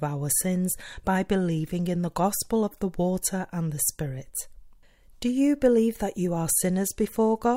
our sins by believing in the gospel of the water and the Spirit. Do you believe that you are sinners before God?